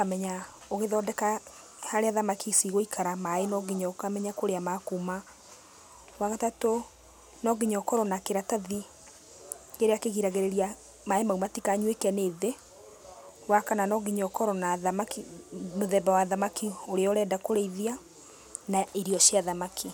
ũkamenya ũgĩthondeka harĩa thamaki cigũikara, maĩ no nginya ũkamenya kũrĩa ma kuma. Wagatatũ no nginya ũkorwo na kĩratathi kĩrĩa kĩgiragĩrĩria maĩ mau matikanyuĩke nĩ thĩ. Wa kana no nginya ũkorwo na thamaki, mũthemba wa thamaki ũrĩa ũrenda kũrĩithia na irio cia thamaki.